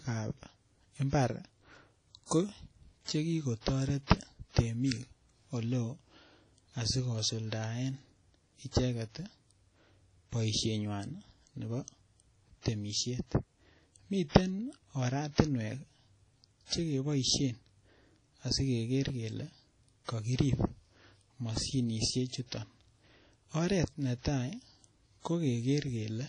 imbar ko chekikotoret temik oleo asikosuldaen icheket tii boishenywan nebo temishet. miten oratunwek chekeboishen sikeker kele kokirib moshinishek chuton. oret netai ko keker kele